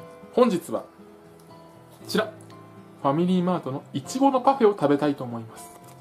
本日はこちらファミリーマートのいちごのパフェを食べたいと思います